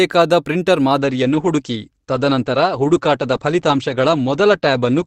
ಬೇಕಾದ ಪ್ರಿಂಟರ್ ಮಾದರಿಯನ್ನು ಹುಡುಕಿ, ತದನಂತರ ಹುಡುಕಾಟದ ಫಲಿತಾಂಶಗಳ ಮೊದಲ ಟ್ಯಾಬ್ ಅನ್ನು